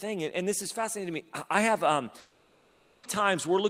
thing. And, and, this is fascinating to me. I have um, times we're